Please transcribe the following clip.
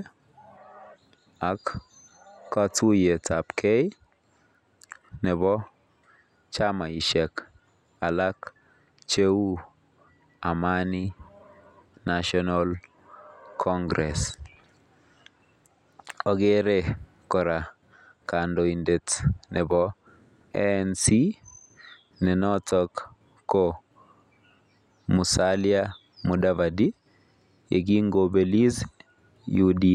ak katuyetab ke nebo chamaisiek alak cheu AMANI NATIONAL CONGRESS. Agere kora kandoindet nebo ANC ne notok ko Musalia Mudavadi ye kin kobelis UDA